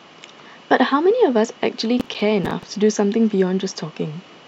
but how many of us actually care enough to do something beyond just talking